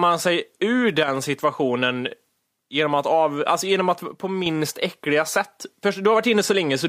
man sig ur den situationen Genom att, av, alltså genom att på minst äckliga sätt. du har varit inne så länge så